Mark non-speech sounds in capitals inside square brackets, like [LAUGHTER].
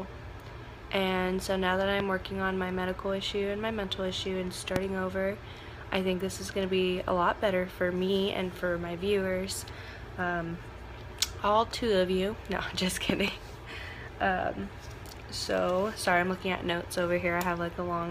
And so now that I'm working on my medical issue and my mental issue and starting over, I think this is going to be a lot better for me and for my viewers. Um, all two of you. [LAUGHS] No, just kidding. Um, so, sorry, I'm looking at notes over here. I have like a long